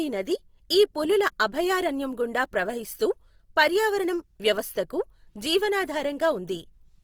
నది ఈ పులుల అభయారణ్యం గుండా ప్రవహిస్తూ పర్యావరణ వ్యవస్థకు జీవనాధారంగా ఉంది.